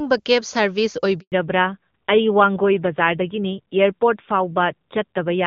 ꯀꯦꯕ service ꯑꯣꯏꯕꯤꯔꯕ꯭ꯔꯥ? ꯑꯩ ꯋꯥꯡꯒꯣꯏ ꯕꯖꯥꯔꯗꯒꯤꯅꯤ, ꯑꯦꯔꯄꯣꯔꯠ ꯐꯥꯎꯕ ꯆꯠꯇꯕ